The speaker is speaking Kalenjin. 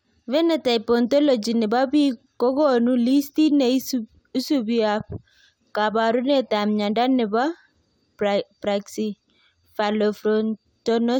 Phenotype Ontology ne po biik ko konu listiit ne isubiap kaabarunetap mnyando ne po Brachycephalofrontonasal